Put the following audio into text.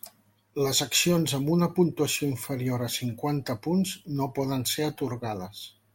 Les accions amb una puntuació inferior a cinquanta punts no poden ser atorgades.